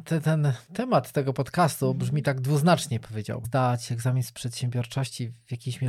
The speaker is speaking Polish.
ten, ten, temat tego podcastu mhm. brzmi tak dwuznacznie, powiedziałbym, zdać egzamin z przedsiębiorczości, w jakiejś